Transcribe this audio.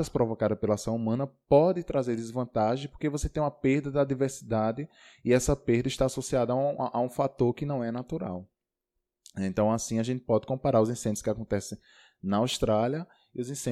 provocadas pela ação humana pode trazer desvantagem, porque você tem uma perda da diversidade, e essa perda está associada a um, a um fator que não é natural. Então, assim, a gente pode comparar os incêndios que acontecem na Austrália e os incêndios